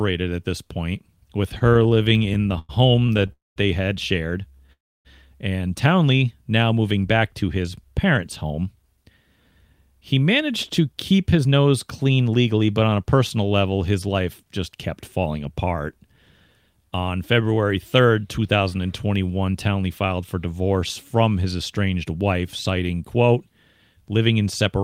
at this point, with her living in the home that they had shared, and Townley now moving back to his parents' home he managed to keep his nose clean legally, but on a personal level, his life just kept falling apart. On February 3rd, 2021, Townley filed for divorce from his estranged wife, citing, quote, living in